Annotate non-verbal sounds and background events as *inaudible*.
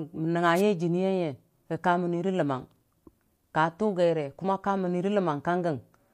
n'nang nga jənni yaiye ki, kaamən nuire ləmmang ka tʊ gaire *unintelligible* ka mən nuiri ləmmang